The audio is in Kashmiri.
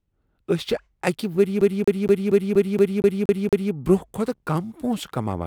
أسۍ چھ اکہ وریہہ برٛونٛہہ کھوتہٕ کم پونٛسہٕ کماوان، تہٕ أسۍ چھنہٕ پننؠن مقصدن